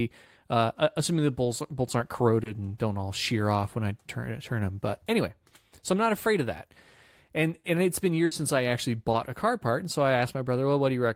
uh, assuming the bolts bolts aren't corroded and don't all shear off when I turn turn them. But anyway, so I'm not afraid of that. And and it's been years since I actually bought a car part, and so I asked my brother, well, what do you